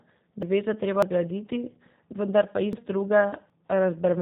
da priveze treba zgraditi, vendar pa izven struge